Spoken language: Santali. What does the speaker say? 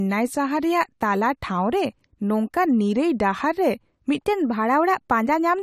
ᱪᱮᱱᱱᱟᱭ ᱥᱟᱦᱟᱨ ᱨᱮᱭᱟᱜ ᱛᱟᱞᱟ ᱴᱷᱟᱶ ᱨᱮ ᱱᱚᱝᱠᱟᱱ ᱱᱤᱨᱟᱹᱭ ᱰᱟᱦᱟᱨ ᱨᱮ ᱢᱤᱫᱴᱟᱝ ᱵᱷᱟᱲᱟ ᱚᱲᱟᱜ ᱯᱟᱸᱡᱟ ᱧᱟᱢ